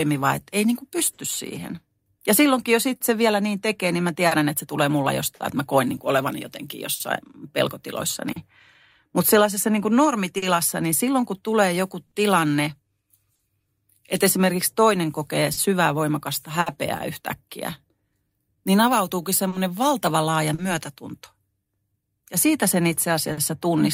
toimiva, että ei niin kuin pysty siihen. Ja silloinkin, jos itse vielä niin tekee, niin mä tiedän, että se tulee mulla jostain, että mä koen niin kuin olevani jotenkin jossain pelkotiloissa. Niin. Mutta sellaisessa niin kuin normitilassa, niin silloin kun tulee joku tilanne, että esimerkiksi toinen kokee syvää voimakasta häpeää yhtäkkiä, niin avautuukin semmoinen valtava laaja myötätunto. Ja siitä sen itse asiassa tunnistaa,